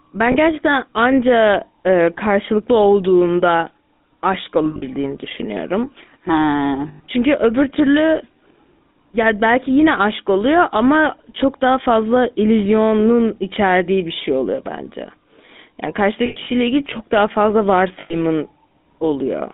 ben gerçekten anca e, karşılıklı olduğunda aşk olabildiğini düşünüyorum. Ha. Çünkü öbür türlü yani belki yine aşk oluyor ama çok daha fazla ilizyonun içerdiği bir şey oluyor bence. Yani karşıdaki kişiyle ilgili çok daha fazla varsayımın oluyor.